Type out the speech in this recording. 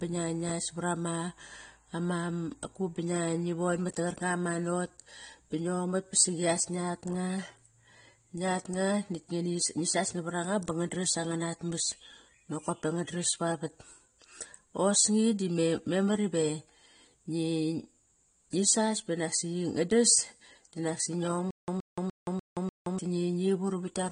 ba ma ku ba ngia vonmot naqar kanga ma not ba ngiong mat ba siqias ngiat nga. Ngiat nga nakt ngi sas savar navar anga ba nga dara angom nat mas. Nakop pa ngan daras pavat. Osni di memar ive ngi sas banak siqi ngadas dinak si ngi aongmat ba ngi vur vat gia